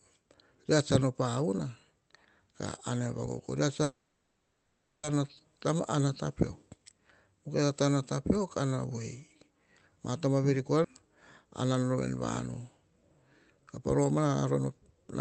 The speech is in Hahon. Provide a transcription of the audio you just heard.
reats a am o puana, kia onim po kokou, reats a an taba, am a tapiok, ti to kita nata am tapiok an a voi. Ma taba buar veri kora omam noma en vomu ko romana, aruan na